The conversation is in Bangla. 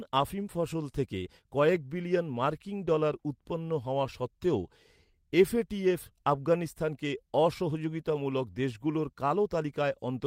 আফিম ফসল থেকে কয়েক বিলিয়ন মার্কিন ডলার উৎপন্ন হওয়া সত্ত্বেও এফএটিএফ আফগানিস্তানকে অসহযোগিতামূলক দেশগুলোর কালো তালিকায়